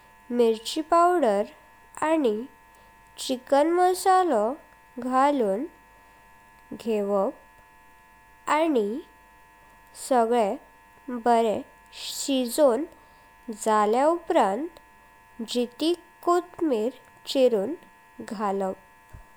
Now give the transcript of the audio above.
मिरची पावडर आनी चिकन मसालो घालून घेवप आनी सगळे बरे शिजून झाल्या उप्रांत, जितीं कोत्मीर चिरुन घालपाची।